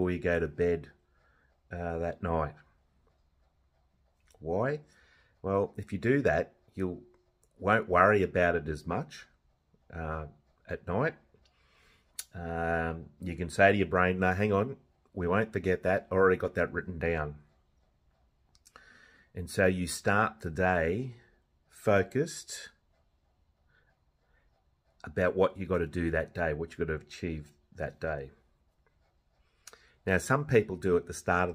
you go to bed uh, that night. Why? Well, if you do that, you won't worry about it as much uh, at night, um, you can say to your brain, no, hang on, we won't forget that. I already got that written down. And so you start the day focused about what you got to do that day, what you got to achieve that day. Now, some people do it at the start of